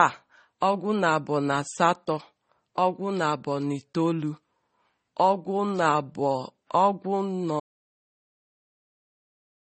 asa ogun nu asatol ogun nu tolu ogun nu ri nu otu ogun nu ri nu abo ogun nu ri nu atol ogun nu ri nu anu ogun nu ri nu isin ogun nu ri nu isunu ogun nu ri ogun nu ri nu asa ogun nu ri nu asatol ogun nu ri nu tolu ogun laru ogun nu laru nu otu ogun laru